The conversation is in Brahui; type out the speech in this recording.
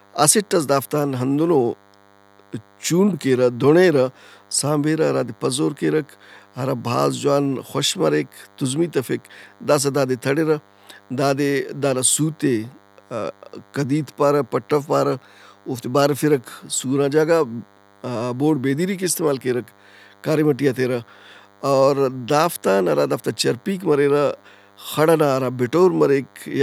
اسٹ ئس دافت ان ہندنو چونڑ کیرہ دُڑیرہ، سانبرہ ہرادے پزور کیرک ہرا بھاز جوان خوش مریک تُزمی تفک۔ داسا دادے تڑِرہ دادے دانا سُوت ئے کدِیت پارہ پَٹّو پارہ اوفتے بارِفرہ سُو نا جاگہ بوڑ بیدیری کہ استعمال کیرہ، کاریم ئٹی ہتیرہ۔ اور دافت ان ہرا دافتا چرپِیک مریرہ، خڑ ئنا ہرا بٹور مریک